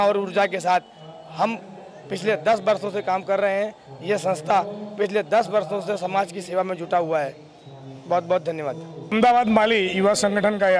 और ऊर्जा के साथ हम पिछले 10 वर्षों से काम कर रहे हैं ये संस्था पिछले 10 वर्षों से समाज की सेवा में जुटा हुआ है बहुत बहुत धन्यवाद अहमदाबाद माली युवा संगठन का